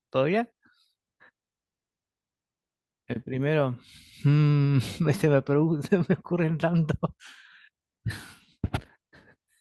todavía. El primero. Mm, se me, produ- se me ocurren tanto.